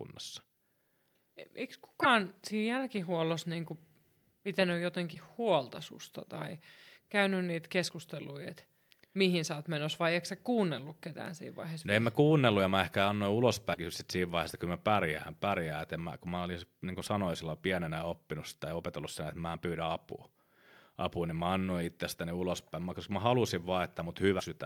yhteiskunnassa eikö kukaan siinä jälkihuollossa niin kuin pitänyt jotenkin huolta susta tai käynyt niitä keskusteluja, että mihin sä oot menossa, vai eikö sä kuunnellut ketään siinä vaiheessa? No en mä kuunnellut ja mä ehkä annoin ulospäinkin sit siinä vaiheessa, kyllä mä pärjään, pärjään. Että mä, kun mä olin, niin kuin sanoin, silloin pienenä oppinut sitä ja opetellut sen, että mä en pyydä apua. Apua, niin mä annoin itsestäni ulospäin, mä, koska mä halusin vaan, että mut hyväksytään